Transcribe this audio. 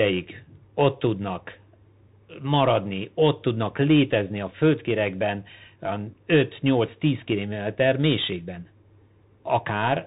ideig ott tudnak maradni, ott tudnak létezni a földkirekben, 5-8-10 km mélységben. Akár